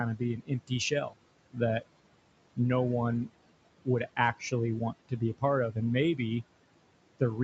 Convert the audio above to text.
of be an empty shell that no one would actually want to be a part of. And maybe the